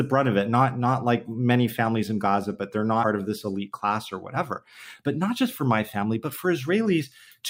brunt of it not not like many families in gaza but they're not part of this elite class or whatever but not just for my family but for israelis